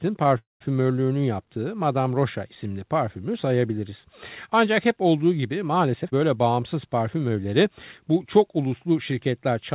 parfümörlüğünü yaptığı Madame Rocha isimli parfümü sayabiliriz. Ancak hep olduğu gibi maalesef böyle bağımsız parfüm evleri bu çok uluslu şirketler